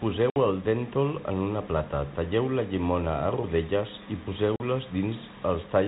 Poseu el déntol en una plata, talleu la llimona a rodelles i poseu-les dins els